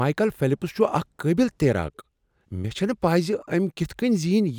Michael Phelps چھ اکھ قٲبل تیراک۔ مےٚ چھنہٕ پَے ز أمۍ کتھ کٔنۍ زیٖنۍ